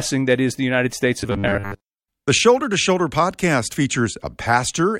blessing that is the United States of America. The Shoulder to Shoulder podcast features a pastor